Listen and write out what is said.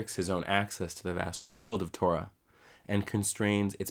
his own access to the vast of Torah and constrains its